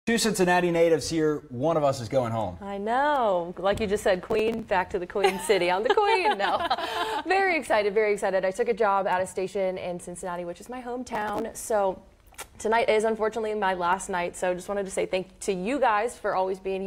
Two Cincinnati natives here. One of us is going home. I know. Like you just said, Queen, back to the Queen City. I'm the Queen now. very excited, very excited. I took a job at a station in Cincinnati, which is my hometown. So tonight is unfortunately my last night. So just wanted to say thank to you guys for always being